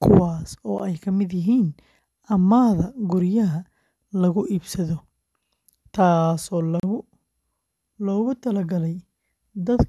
kuwaas oo ay ka mid yihiin amaahda guryaha lagu iibsado, taasoo loogu talagalay dadka